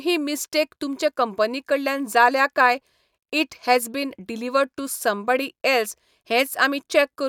ही mistake तुमचे company कडल्यान जाल्या कांय it has been delivered to somebody else हेच आमी चॅक